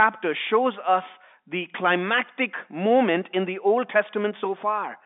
chapter shows us the climactic moment in the Old Testament so far,